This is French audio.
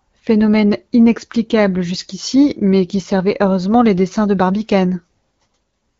Phénomène inexplicable jusqu’ici, mais qui servait heureusement les desseins de Barbicane.